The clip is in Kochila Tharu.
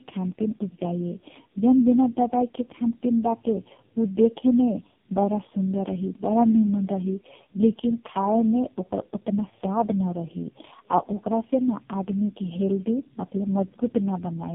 खान पिन उबजाइए जौन बिना दबाइ के खान पिन बाटे उ देखेने बारा सुनधर रहि बारा निम्न रही लिकिन खाए ने ओकर ओतना सवाद ना रही आ ओकरा से न आदमी के हेलदी मतलब मजबुत ना बनाइ